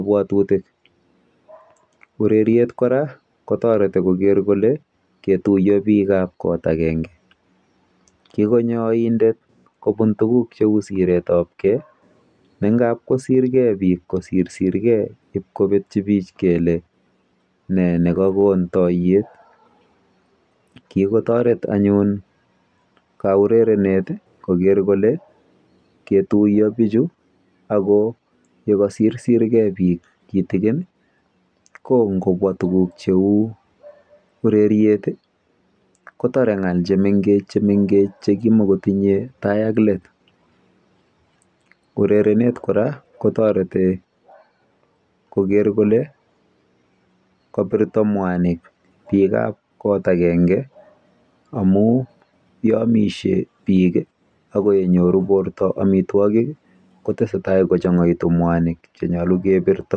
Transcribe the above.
kapwatitik. Ureriet kora kotareti koker kole ketuya piik ap kot agenge. Kikonyo aindet kopun tugul che u siret ap gei, ne ngap kosirgei piik kosirsirgei ipkopetchi pich kele ne ne kakon tayet. Kikotaret anyun kaurerenet koker kole ketuya pichu ako ye kasirsirgei piik kitigin i, ko ngopwa tuguk che u ureriet i, kotar ng'al che mengech che kimakotinye tai ak let. Urerenet kora kotareti koker kole kapirta mwanik piik ap kot agenge amu yeamishe piik ako ye nyoru porto amitwogil ko tese kochang'aitu mwanik che mache kepirta.